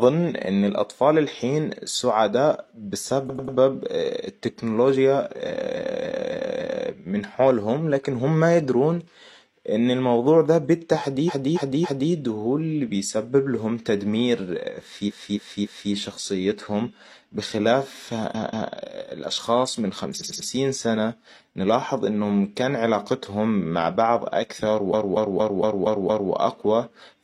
أظن إن الأطفال الحين سعداء بسبب التكنولوجيا من حولهم لكن هم ما يدرون ان الموضوع ده بالتحديد هو اللي بيسبب لهم تدمير في شخصيتهم بخلاف الأشخاص من خمسين سنة نلاحظ ان كان علاقتهم مع بعض أكثر وأقوى